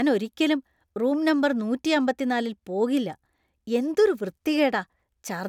ഒരിക്കലും room number നൂറ്റി അമ്പത്തി നാലിൽ പോകില്ല , എന്തൊരു വൃത്തികേടാ ,